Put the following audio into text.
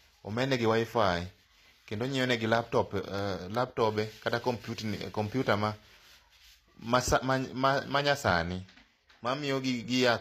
omednegi wifi keto onyiew negi laptop, laptobe kata onyiew negi kompyuta manyasani mamiyo gi gi